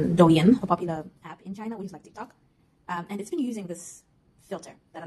Douyin, a popular app in China, which is like TikTok. Um, and it's been using this filter that